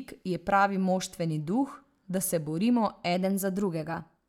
je pravi moštveni duh, da se borimo eden za drugega.